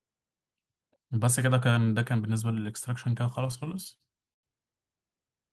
بس كده كان ده كان بالنسبة للإكستركسشن كان خلاص خلص